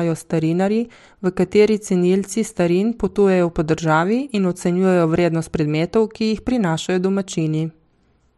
Starinarji, v kateri cenilci starin potujejo po državi in ocenjujejo vrednost predmetov, ki jih prinašajo domačini.